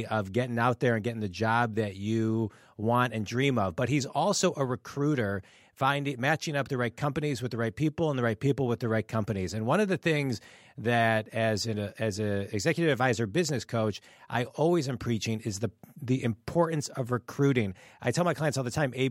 of getting out there and getting the job that you want and dream of. But he's also a recruiter finding matching up the right companies with the right people and the right people with the right companies. And one of the things that as an as an executive advisor business coach, I always am preaching coaching is the the importance of recruiting. I tell my clients all the time,